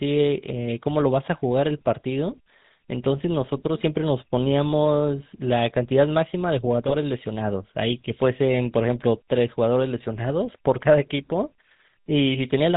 sí eh, cómo lo vas a jugar el partido. Entonces nosotros siempre nos poníamos la cantidad máxima de jugadores lesionados. Ahí que fuesen, por ejemplo, tres jugadores lesionados por cada equipo. Y si tenías la